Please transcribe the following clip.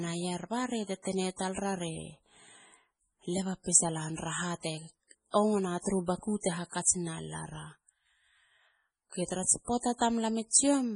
laneier. bare tetene talar. a re leba pesala nera ha te ongona turu baku te hakats nalila ra. O k. tarats poata tamlami tsiom.